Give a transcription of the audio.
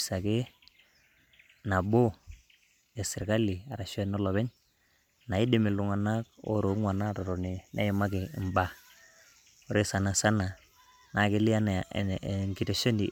ake nabo esirkali ashu enolopeny naidim iltung'anak ora ong'uan atotoni neimaki imbaa ore sanasana naa kelio anaa enkitesheni